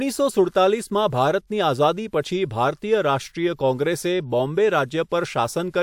ઓગણીસસો સુડતાલીસમાં ભારતની આઝાદી પછી ભારતીય રાષ્ટ્રીય કોંગ્રેસે બોમ્બે રાજ્ય પર શાસન